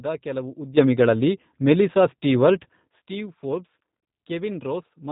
ಕೆಲವು ಉದ್ಯಮಿಗಳಲ್ಲಿ Melissa Stewart, Steve Forbes, Kevin rose